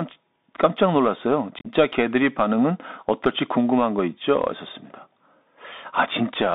깜짝 놀랐어요. 진짜 개들이 반응은 어떨지 궁금한 거 있죠? 하셨습니다. 아, 진짜.